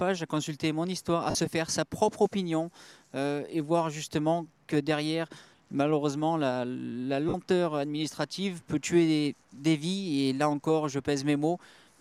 page, à consulter mon histoire, à se faire sa propre opinion euh, et voir justement que derrière, malheureusement, la, lenteur administrative peut tuer des, vies. Et là encore, je pèse mes mots,